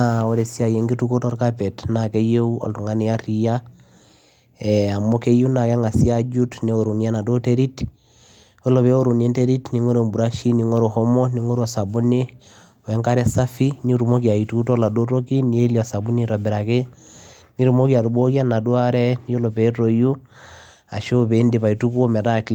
naa oree esiai enkitukuto orkapet naa keyiuo oltunganii aariyiaa amuu keyieu naa kengasii ajut neworii enterit ning'oruu brush omo sabuni enkare safii niutuut aatobirakii nibukokii enaduo are oree peyiee etoyuu